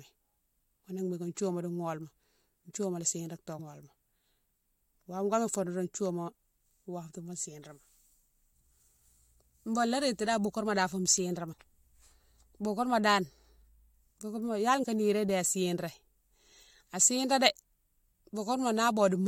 ghounné biké thiouwouma di gholma, thiouwouma chig-ré toké gholma, wama- wama mola foure doron thiouwouma watimo chig-réma. Bon la réti bougourma dane fou chig-réma, bougourma dane, bougourma yalé bigué niré di a chig-ré, a chig-ré dé, bougourma na bode